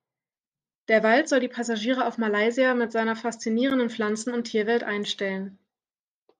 Der Wald soll die Passagiere auf Malaysia mit seiner faszinierenden Pflanzen- und Tierwelt einstellen.